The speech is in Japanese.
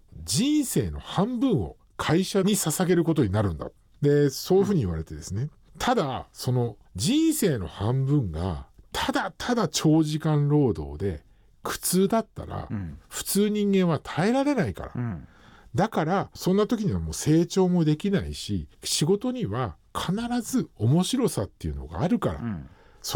人生の半分を会社に捧げることになるんだ。で、そういうふうに言われてですね。ただ、その人生の半分が、ただただ長時間労働で、苦痛だったら、普通人間は耐えられないから。だから、そんな時にはもう成長もできないし、仕事には必ず面白さっていうのがあるから、うんそ